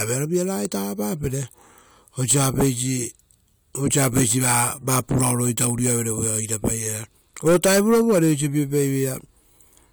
vearovira ragaita avapapere. Vosa apeisi vosa apeisi vaa, vaa puraoroita uriovere voeao irapairara otaevurovu uva oisio piepaiveira.